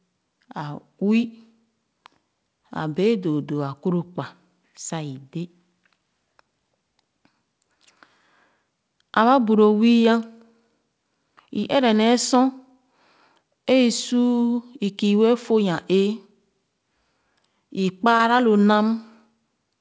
a uwi a bèè doo doo akpumukpa sa i de aba bu lo wii ah i ɛrɛ nee sor ē i suu i kii wɛɛ fo yan-ee i kpara lu nam